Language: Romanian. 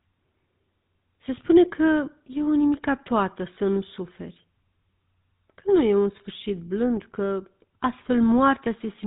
Se spune că e o nimica toată să nu suferi. Că nu e un sfârșit blând, că astfel moartea se